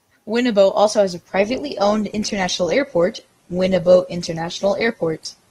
Winnabow also has a privately owned International Airport "Winnabow International Airport".